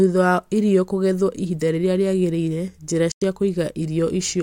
thutha wa irio kũgethwo ihinda rĩrĩa rĩagĩrĩire, njĩra cia kũiga irio icio